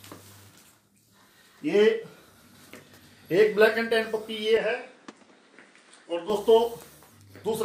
ये एक black and ten पप्पी ये है और दोस्तों दूसरा